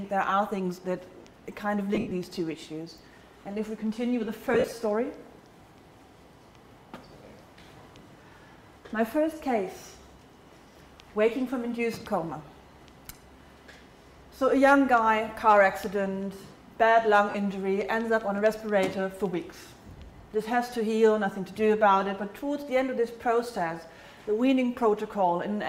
there are things that kind of link these two issues. And if we continue with the first story, my first case, waking from induced coma. So a young guy, car accident, bad lung injury, ends up on a respirator for weeks. This has to heal, nothing to do about it, but towards the end of this process, the weaning protocol in